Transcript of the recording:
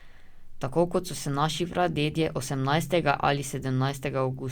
Tako kot so se naši pradedje osemnajstega ali sedemnajstega avgusta.